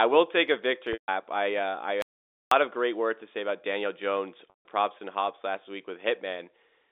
I will take a victory lap. I uh, I had lot of great words to say about Daniel Jones props and hops last week with Hitman,